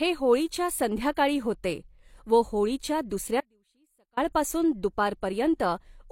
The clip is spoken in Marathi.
हे होळीच्या संध्याकाळी होते व होळीच्या दुसऱ्या सकाळपासून दुपारपर्यंत